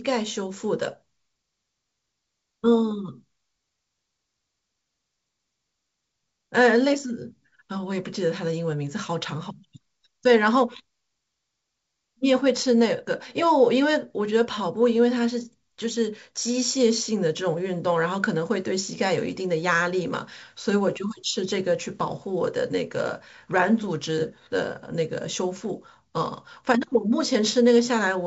盖修复的，嗯，呃类似啊、我也不记得它的英文名字，好长好长。对，然后你也会吃那个，因为我因为我觉得跑步，因为它是就是机械性的这种运动，然后可能会对膝盖有一定的压力嘛，所以我就会吃这个去保护我的那个软组织的那个修复。嗯，反正我目前吃那个下来，我